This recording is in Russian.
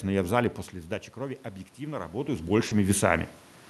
но я в зале после сдачи крови объективно работаю с большими весами.